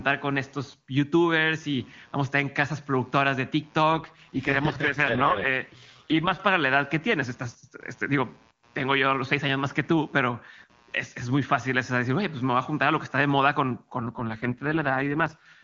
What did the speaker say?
con estos youtubers y vamos a estar en casas productoras de TikTok y queremos crecer, ¿no? y más para la edad que tienes, estás, este, digo, tengo yo los seis años más que tú, pero es, muy fácil es decir, oye, pues me voy a juntar a lo que está de moda con, con, con la gente de la edad y demás.